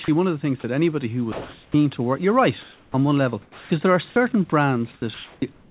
one of the things that anybody who keen to work, you're right on one level, because there are certain brands that the